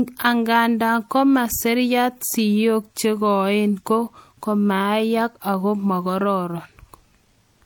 Angandan komoseriat, siyok chekoen ko komaayak ako mokororon.